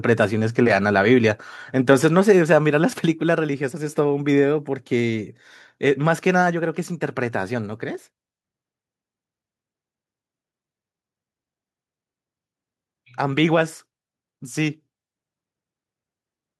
interpretaciones que le dan a la Biblia. Entonces, no sé, o sea, mirar las películas religiosas es todo un video porque eh, más que nada yo creo que es interpretación, ¿no crees? Ambiguas, sí,